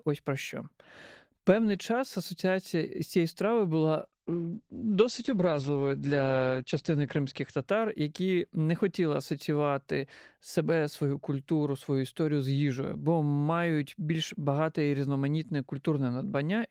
ось про що. Певний час асоціація з цієї страви була досить образливою для частини кримських татар, які не хотіли асоціювати себе, свою культуру, свою історію з їжею, бо мають більш багате і різноманітне культурне надбання,